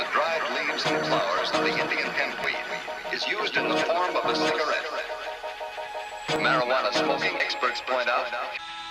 the dried leaves and flowers of the Indian hemp weed, is used in the form of a cigarette. Marijuana smoking, experts point out,